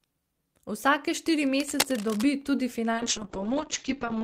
Vsake štiri mesce dobi tudi finančno pomoč, ki pa